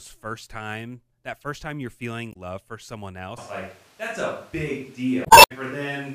first time, that first time you're feeling love for someone else, like that's a big deal. for then